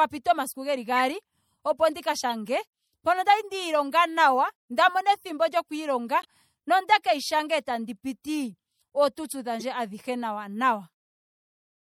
pwa pita omasiku geli gaali opo ndika shange. mpono kwali ndiilonga nawa. nda mona ehimbo lyokwiilonga. nondekeyi shanga etandi piti ootutsu dhandje adhihe nawa nawa.